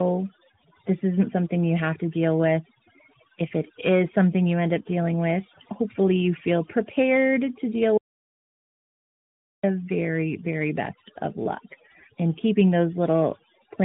this isn't something you have to deal with if it is something you end up dealing with, hopefully you feel prepared to deal the very, very best of luck in keeping those little